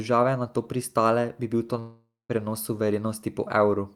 države na to pristale, bi bil to prenos suverenosti po evru.